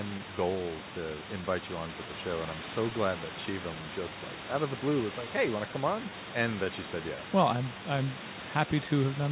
goal to invite you onto the show. And I'm so glad that Shivam just like out of the blue was like, hey, you want to come on? and that you said yes. Well, I'm I'm happy to have done